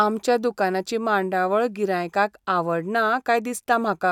आमच्या दुकानाची मांडावळ गिरायकांक आवडना काय दिसता म्हाका.